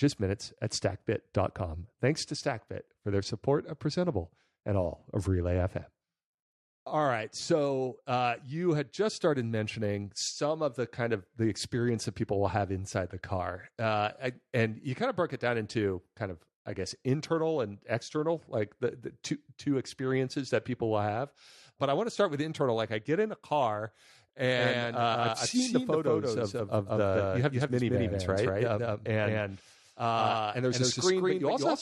just minutes at stackbit.com. Thanks to Stackbit for their support of Presentable and all of Relay FM. All right. So uh, you had just started mentioning some of the kind of the experience that people will have inside the car, uh, and you kind of broke it down into kind of I guess internal and external, like the, the two two experiences that people will have. But I want to start with internal. Like I get in a car, and uh, I've seen the photos of of the you have these minivans, right? Um, and uh, and there's a screen, but you also have